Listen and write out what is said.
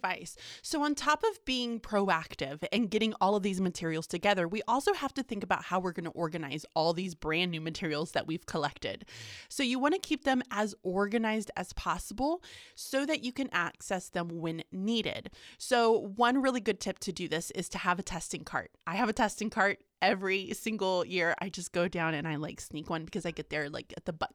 advice. So, on top of being proactive and getting all of these materials together, we also have to think about how we're going to organize all these brand new materials that we've collected. So, you want to keep them as organized as possible so that you can access them when needed. So, one really good tip to do this is to have a testing cart. I have a testing cart every single year. I just go down and I like sneak one because I get there like at the butt